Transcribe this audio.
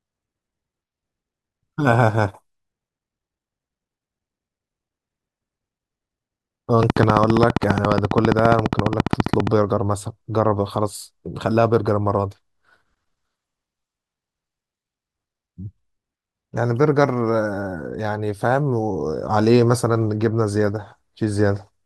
ممكن اقول لك يعني بعد كل ده ممكن اقول لك تطلب برجر مثلا جرب خلاص خليها برجر المره دي يعني برجر آه، يعني فاهم عليه مثلا جبنه زياده تشيز زياده